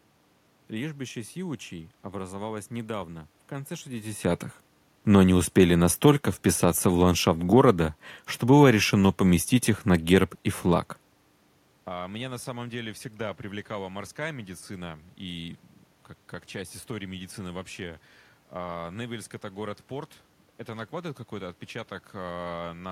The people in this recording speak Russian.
Лежбище Сиучи образовалось недавно, в конце 60-х, но не успели настолько вписаться в ландшафт города, что было решено поместить их на герб и флаг. А меня на самом деле всегда привлекала морская медицина и как, как часть истории медицины вообще. А, Невельск — это город-порт, это накладывает какой-то отпечаток э,